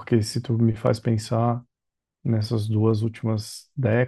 Porque se tu me faz pensar nessas duas últimas